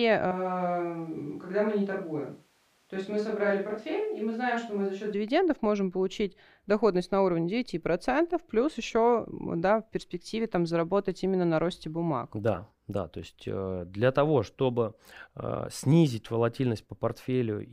э, когда мы не торгуем. То есть мы собрали портфель, и мы знаем, что мы за счет дивидендов можем получить доходность на уровне 9%, плюс еще да, в перспективе там заработать именно на росте бумаг. Да, да, то есть э, для того, чтобы э, снизить волатильность по портфелю